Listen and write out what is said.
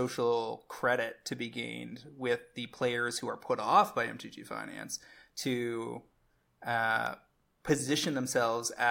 social credit to be gained with the players who are put off by MTG Finance to uh, position themselves